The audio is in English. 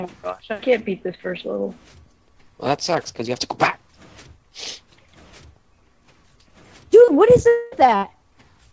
my gosh, I can't beat this first level. Well, that sucks because you have to go back. Dude, what is that?